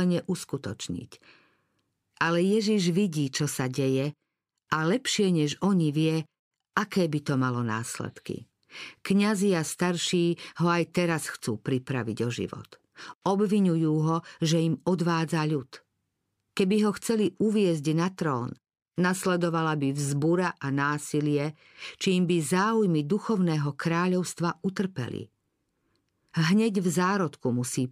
uskutočniť. Ale Ježiš vidí, čo sa deje a lepšie než oni vie, aké by to malo následky. Kňazi a starší ho aj teraz chcú pripraviť o život. Obvinujú ho, že im odvádza ľud. Keby ho chceli uviezť na trón, nasledovala by vzbura a násilie, čím by záujmy duchovného kráľovstva utrpeli. Hneď v zárodku musí